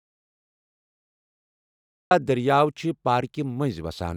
دٔریاو چھِ پارکہِ منٛزۍ وسان۔